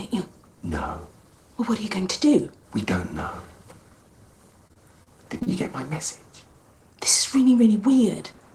that you. No. Well, what are you going to do? We don't know. Didn't you get my message? This is really, really weird.